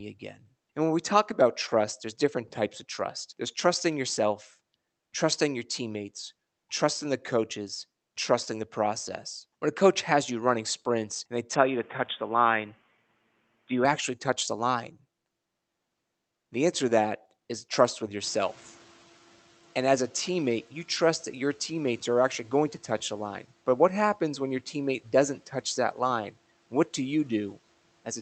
me again. And when we talk about trust, there's different types of trust. There's trusting yourself, trusting your teammates, trusting the coaches, trusting the process. When a coach has you running sprints and they tell you to touch the line, do you actually touch the line? The answer to that is trust with yourself. And as a teammate, you trust that your teammates are actually going to touch the line. But what happens when your teammate doesn't touch that line? What do you do as a